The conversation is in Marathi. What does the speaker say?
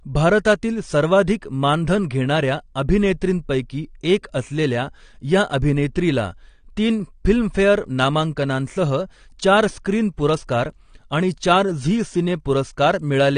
भारतातील सर्वाधिक मानधन घेणाऱ्या अभिनेत्रींपैकी एक असलेल्या या अभिनेत्रीला तीन फिल्मफेअर नामांकनांसह चार स्क्रीन पुरस्कार आणि चार झी सिने पुरस्कार मिळाले